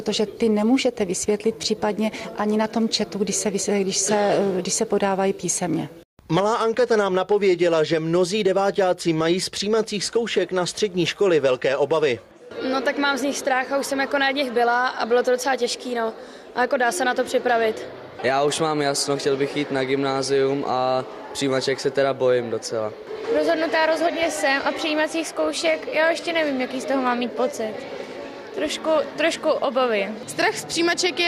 protože ty nemůžete vysvětlit případně ani na tom chatu, když se, když se, eh, když se podávají písemně. Malá anketa nám napověděla, že mnozí devátáci mají z přijímacích zkoušek na střední školy velké obavy. No tak mám z nich strach a už jsem jako na nich byla a bylo to docela těžký, no. A jako dá se na to připravit. Já už mám jasno, chtěl bych jít na gymnázium a přijímaček se teda bojím docela. Rozhodnutá rozhodně jsem a přijímacích zkoušek, já ještě nevím, jaký z toho mám mít pocit. Trošku, trošku obavy. Strach z přijímaček je